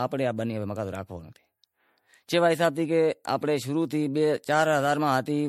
آنپڑی بنی رو مقاطو راکھو چیوا حساب تھیں شروع میں چار ہزار تھیں ہتی